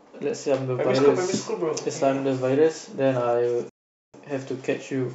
let's say I'm the virus is like I'm the virus then I have to catch you